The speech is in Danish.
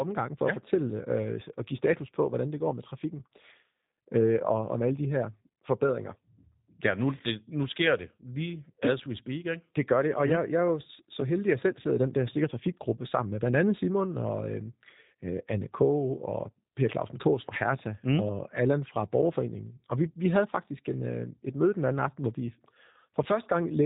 mm. omgange for ja. at fortælle øh, og give status på, hvordan det går med trafikken øh, og om alle de her forbedringer. Ja, nu, det, nu sker det. Lige as we speak, ikke? Det gør det, og mm. jeg, jeg er jo så heldig, at jeg selv sidder i den der sikker trafikgruppe sammen med blandt andet Simon og øh, øh Anne K. og Per Clausen Kås fra Hertha mm. og Allan fra Borgerforeningen. Og vi, vi havde faktisk en, øh, et møde den anden aften, hvor vi for første gang